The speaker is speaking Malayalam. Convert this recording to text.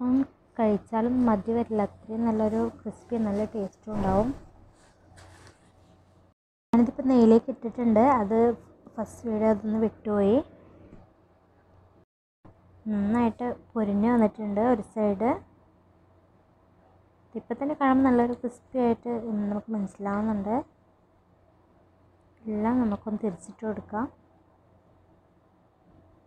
കഴിച്ചാലും മതി വരില്ല അത്രയും നല്ലൊരു ക്രിസ്പി നല്ല ടേസ്റ്റും ഉണ്ടാവും ഞാനിതിപ്പോൾ നെയിലേക്ക് ഇട്ടിട്ടുണ്ട് അത് ഫസ്റ്റ് വീഡിയോ അതൊന്ന് വിട്ടുപോയി നന്നായിട്ട് പൊരിഞ്ഞ് വന്നിട്ടുണ്ട് ഒരു സൈഡ് ഇപ്പം തന്നെ കാണുമ്പോൾ നല്ലൊരു ക്രിസ്പി ആയിട്ട് നമുക്ക് മനസ്സിലാവുന്നുണ്ട് എല്ലാം നമുക്കൊന്ന് തിരിച്ചിട്ട് കൊടുക്കാം